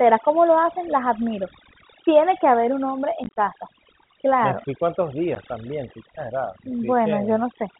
¿cómo lo hacen? Las admiro. Tiene que haber un hombre en casa. Claro. Me fui cuántos días también, tú Bueno, yo no sé.